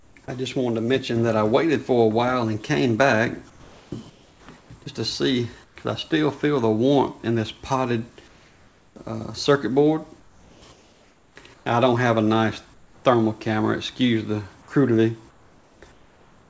I just wanted to mention that I waited for a while and came back just to see because I still feel the warmth in this potted uh, circuit board. I don't have a nice thermal camera, excuse the crudity,